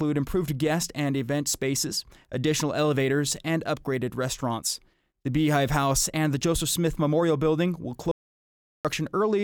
improved guest and event spaces, additional elevators, and upgraded restaurants. The Beehive House and the Joseph Smith Memorial Building will close construction early